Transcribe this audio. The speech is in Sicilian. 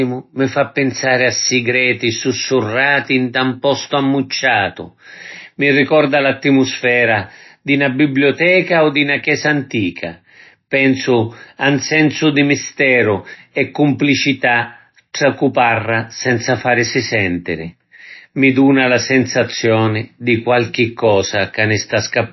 mi fa pinsari a sigreti sussurrati nta ‘n postu ammucciatu; mi ricorda l’attimusfera di na biblioteca o di na chesa antica; pensu a ‘n sensu di misteru e cumplicità tra cu parra senza farisi sentiri; mi duna la sensazioni di qualchi cosa ca ni sta